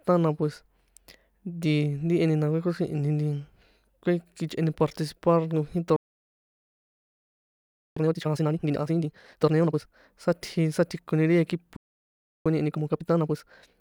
na pues, nti ri e ni na kuekoxríhi̱ni kuekjichꞌeni participar nkojín torneo ti chjasin, na ri jnki nta siín nti toerneo na pues sátji sátjikoni ri equipoeni, e ni como capitán na pues,